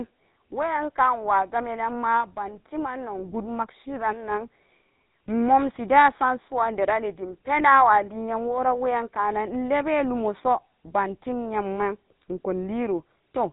weyan kanok wa gam mena ma banteman nok good maushi ranga nan mumsi dasan suran deran dem penan awalen nam woraran weyan kanan lebe lomo su banten yaman nok kan lero toh